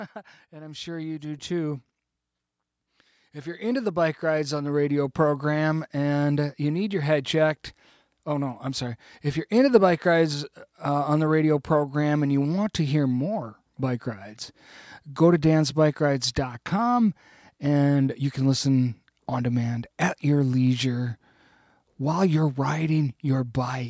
and I'm sure you do too. If you're into the bike rides on the radio program and you need your head checked, oh no, I'm sorry. If you're into the bike rides uh, on the radio program and you want to hear more bike rides, go to dansbikerides.com and you can listen on demand at your leisure while you're riding your bike.